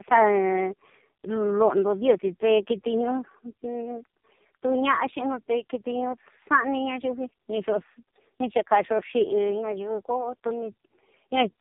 xa londo dinu te kiti darixo yaxiti kiti ñu ña xaxani la yuwi mixo xa xii ña yuni ko ña